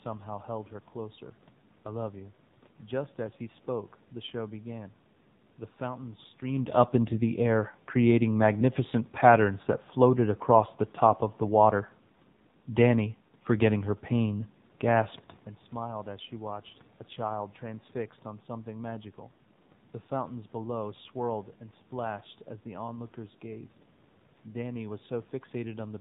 somehow held her closer. I love you. Just as he spoke, the show began. The fountain streamed up into the air, creating magnificent patterns that floated across the top of the water. Danny, forgetting her pain, gasped and smiled as she watched, a child transfixed on something magical. The fountains below swirled and splashed as the onlookers gazed. Danny was so fixated on the